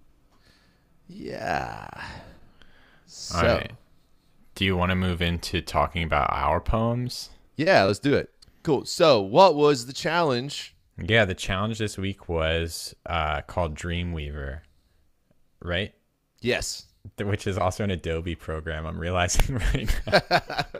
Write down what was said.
Yeah. So, All right. do you want to move into talking about our poems? Yeah, let's do it. Cool. So, what was the challenge? Yeah, the challenge this week was uh, called Dreamweaver, right? Yes. Which is also an Adobe program, I'm realizing right now.